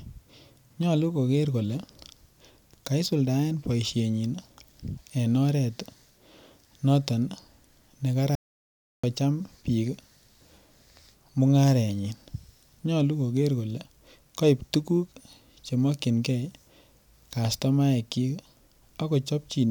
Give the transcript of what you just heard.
nyollu kogeer kole kaisuldaen boishet nyiin iih en oreet noton negararan asigocham biik iih mungareet nyiin, nyolu kogeer kole kaib tuguk chemokyingee kastomaek kyiik ak kochopchinen